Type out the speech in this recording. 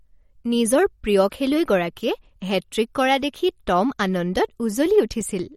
নিজৰ প্ৰিয় খেলুৱৈগৰাকীয়ে হেট্ৰিক কৰা দেখি টম আনন্দত উজলি উঠিছিল